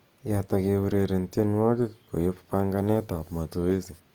yaat ak eureren tienwogik koyop panganet ab mazoezi